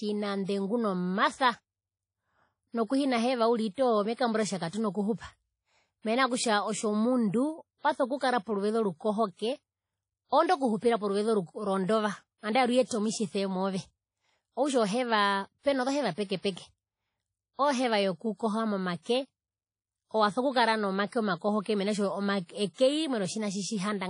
otjinandengu nomasa nokuhena heva uriri toho mekambura kutja katuna kuhupa mena rokutja otjomundu waso kukara poruveze orukohoke orondu okuhupira poruveze orukoho rondova andae ruyeta omitjise move, okutja ohevaa peno zoheva peke peke oheva yokukoha momake ove waso kukara nomake omakohoke mena rokutja eke umwe rotjina tjitjihanda